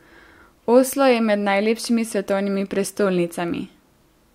Oslo je med najlepšimi svetovnimi prestolnicami.